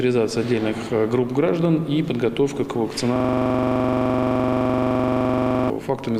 диспансеризации отдельных групп граждан и подготовка к вакцинации фактами